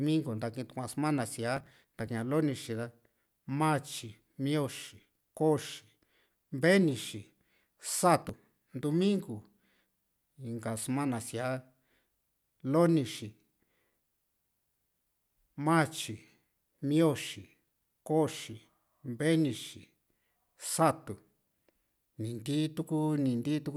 numingu ntaki tua sumana siaa nati´kiña lonixi ra matyi mioxi koxi venixi satu ndumingu inka sumana siaa lonixi matyi mioxi koxi venixi satu ni ntii tu´ku ni nti tu´ku